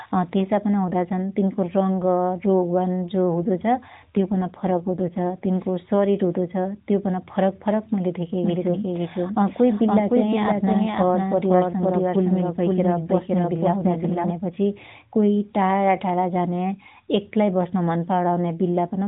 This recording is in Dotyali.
अ त्यसा पन हुदा छन । तिनको रंग रोगन जो हुदो छ त्यो पन फरक हुदो छ । तिनको शरिर हुदो छ त्यो पन फरक फरक मुईले धेक्याकी छु । अकोइ बिल्ला चाहि आफ्ना घर परिवारसंग घुलमिल भैखेर बस्न्या बिल्ला हुदा छन भन्पापछि कोइ टाणा टाणा जान्या एक्लै कस्न मन पणाउन्या बिल्ला पन